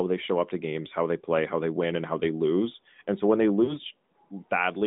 they show up to games, how they play, how they win, and how they lose. And so when they lose badly